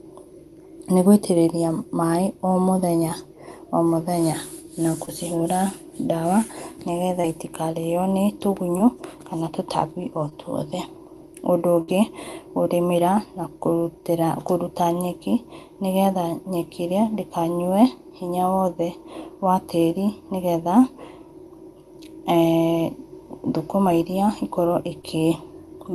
nĩ gũĩtĩrĩrĩa maĩ o mũthenya o mũthenya na gũcĩhũra ndawa nĩ getha itikarĩo nĩ tugunyo kana tũtambi o tũothe. Undũ ũgĩ kũrĩmĩra na kũrũta nyekĩ nĩ getha nyekĩ ĩrĩa ndĩkanyũe hĩnya wothe wa tarĩ nĩ getha eh thũkũma ĩrĩa ĩkorwo ikĩmera